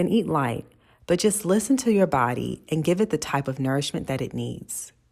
then eat light. But just listen to your body and give it the type of nourishment that it needs.